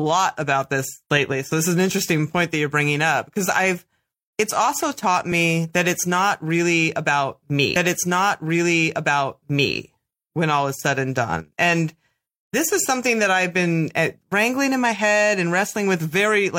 lot about this lately. So this is an interesting point that you're bringing up because I've, it's also taught me that it's not really about me when all is said and done. And this is something that I've been uh, wrangling in my head and wrestling with very,